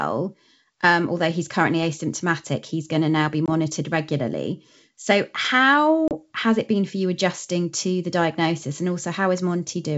well. Um, although he's currently asymptomatic, he's going to now be monitored regularly. So, how has it been for you adjusting to the diagnosis? And also, how is Monty